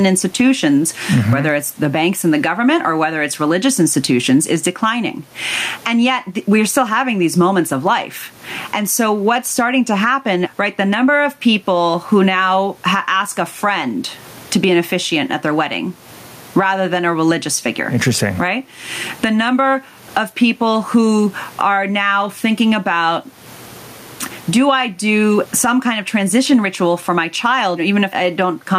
institutions, mm-hmm. whether it's the banks and the government or whether it's religious institutions, is declining. And yet, th- we're still having these moments of life. And so, what's starting to happen, right? The number of people who now ha- ask a friend to be an officiant at their wedding rather than a religious figure. Interesting. Right? The number of people who are now thinking about do I do some kind of transition ritual for my child, even if I don't come